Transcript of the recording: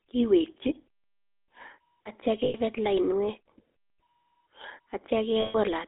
keweki akitya kenet lainwek akitya